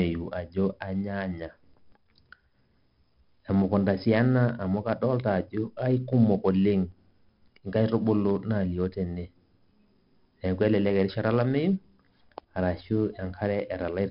ajo anyaanya. Emukunda si ena amu kadolta ajo aikumok oleng inkaitubulu nalio tene. Neeku elelek erishata olameyu, arashu enkare etalaita